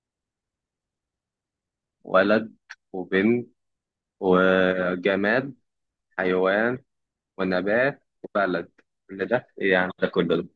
ولد وبنت وجماد حيوان ونبات وبلد كل ده ايه يعني ده كله ده